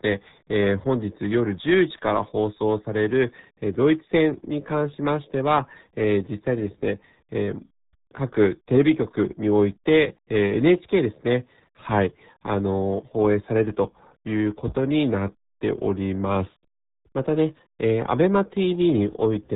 ね、えー、本日夜10時から放送される、えー、ドイツ戦に関しましては、えー、実際にですね、え各テレビ局において、え NHK ですね、はい、あの放映されると。いうことになっております。またね、えー、ABEMATV において